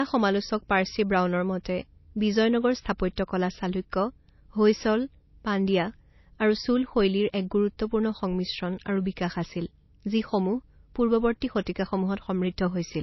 সমালোচক পাৰ্চি ব্ৰাউনৰ মতে, বিজয়নগৰ স্থাপত্যকলা চালুক্য, হৈসল, পাণ্ডিয়া আৰু চোল শৈলীৰ এক গুৰুত্বপূৰ্ণ সংমিশ্ৰণ আৰু বিকাশ আছিল, যি সমূহ পূৰ্বৱৰ্তী শতিকাসমূহত সমৃদ্ধ হৈছিল।